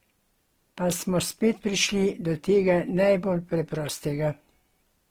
Pa smo spet prišli do tega najbolj preprostega!